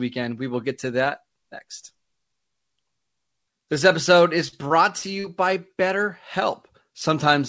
weekend. We will get to that next. This episode is brought to you by BetterHelp. Sometimes